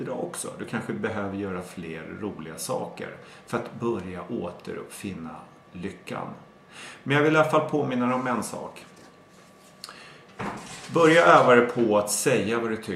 idag också. Du kanske behöver göra fler roliga saker för att börja återuppfinna lyckan. Men jag vill i alla fall påminna dig om en sak. Börja öva dig på att säga vad du